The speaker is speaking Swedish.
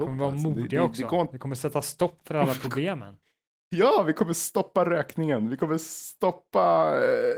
Vi kommer vara modiga alltså, det, det, det också. Går... Vi kommer sätta stopp för alla problemen. Ja, vi kommer stoppa rökningen, vi kommer stoppa eh,